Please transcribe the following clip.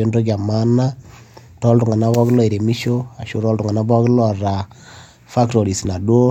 entoki e maana toltung'anak pookin loiremisho ashu toltung'anak pookin loota factories naduo